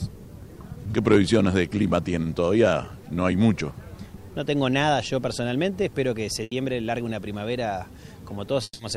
¿Qué previsiones de clima tienen todavía? No hay mucho. No tengo nada yo personalmente, espero que septiembre largue una primavera como todos estamos